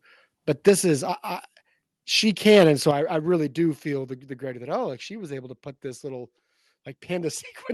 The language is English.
But this is I, I, she can, and so I, I really do feel the the greater that oh like she was able to put this little like panda sequence